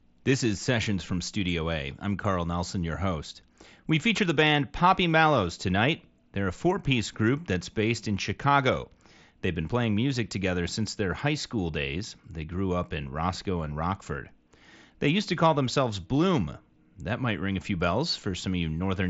This is Sessions from Studio A. I'm Carl Nelson, your host. We feature the band Poppy Mallows tonight. They're a four piece group that's based in Chicago. They've been playing music together since their high school days. They grew up in Roscoe and Rockford. They used to call themselves Bloom. That might ring a few bells for some of you Northern